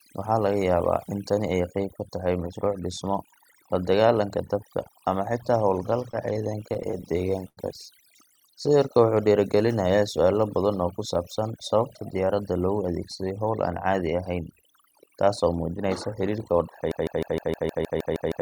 Waxaa laga yaabaa in tani ay qayb ka tahay mashruuc dhismo, la dagaalanka dabka, ama xitaa hawlgalka ciidanka ee deegaankaas. Sawirka wuxuu dhiirrigelinayaa su’aalo badan oo ku saabsan sababta diyaaradda loogu adeegsaday hawl aan caadi ahayn, taasoo muujinaysa xiriirka u dhexeeya